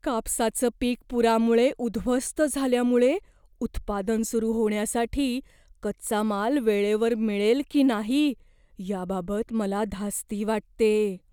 कापसाचं पीक पुरामुळे उद्ध्वस्त झाल्यामुळे उत्पादन सुरू होण्यासाठी कच्चा माल वेळेवर मिळेल की नाही याबाबत मला धास्ती वाटतेय.